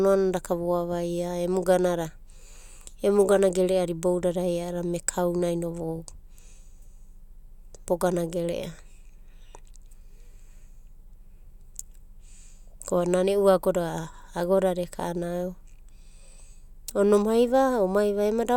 nonoa nana daka vovaia emu ganada, emu ganagere'a da iboudadai iana mekaunai no vogana gere'a. Ko nana e'u agoda agodada eka'ana ona omaiva ai omai, ema da